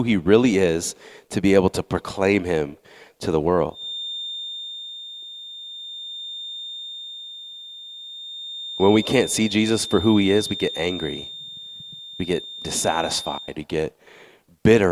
he really is to be able to proclaim him to the world. When we can't see Jesus for who he is, we get angry. We get dissatisfied. We get bitter